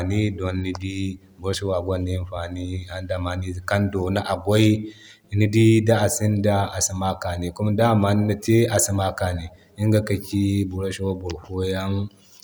kani don ni dii burosh wo agwanda imfani. Andameyze kan dooni a gway ni di da sinda asima a kaani. Kuma da'a manna te asima a kaani, iga ka ci burosh wo boro foyan